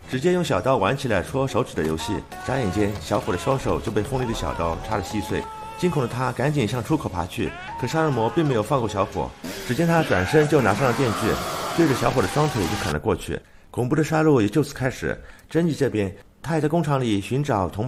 直接用小刀玩起了戳手指的游戏。眨眼间，小伙的双手就被锋利的小刀插得稀碎。惊恐的他赶紧向出口爬去，可杀人魔并没有放过小伙。只见他转身就拿上了电锯，对着小伙的双腿就砍了过去。恐怖的杀戮也就此开始。珍妮这边。他还在工厂里寻找同